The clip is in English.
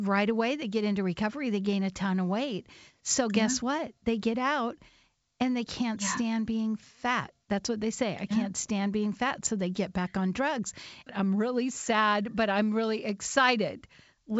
right away, they get into recovery, they gain a ton of weight. So guess yeah. what? They get out and they can't yeah. stand being fat. That's what they say. I can't stand being fat. So they get back on drugs. I'm really sad, but I'm really excited